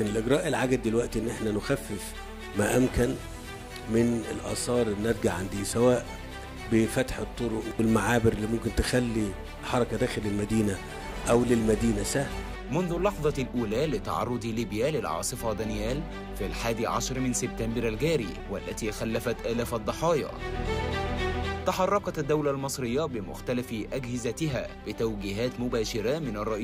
لكن الإجراء العاجل دلوقتي إن إحنا نخفف ما أمكن من الآثار الناتجة عندي سواء بفتح الطرق والمعابر اللي ممكن تخلي حركة داخل المدينة أو للمدينة سهل منذ اللحظة الأولى لتعرض ليبيا للعاصفة دانيال في الحادي عشر من سبتمبر الجاري والتي خلفت آلاف الضحايا تحركت الدولة المصرية بمختلف أجهزتها بتوجيهات مباشرة من الرئيس